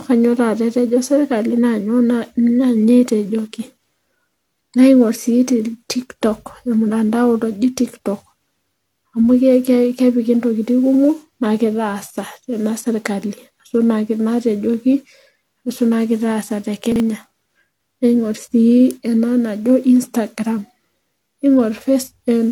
Kainyioo taata etejo sirkali naa inyoo etejoki. naingor sii te TikTok ormutandao loji TikTok .amu kepiki ntokitin kumok naagirae aasa te sirkali. duo naatejoki. kuusu naagirae aasa te kenya. naingor sii ena najo Instagram iing'or